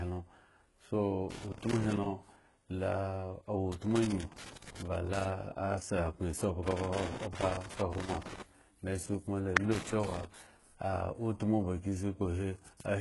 helo so utmu hilo lo awotmu angyi ba lo se okhreŋ sibbbbbhga se hwo ma, me se komulu chewa ah utmu ba gi sekpohe ahi